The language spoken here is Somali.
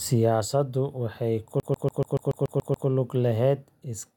Siyaasaddu waxay ku lug lahayd